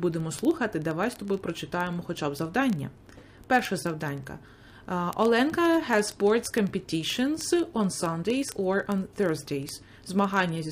будемо слухати, давай з тобою прочитаємо хоча б завдання. Перша завданька. Оленка has sports competitions on Sundays or on Thursdays. Змагання зі